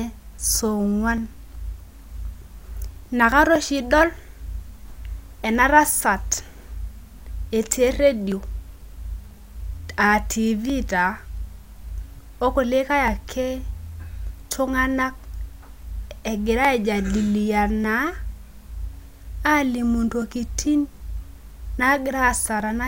sooguan. inakata oshi idol ena tasat etii eredio a tv taa okulikae ake tunganak egira aijadiliana aalimu ntokitin naagira aasa tena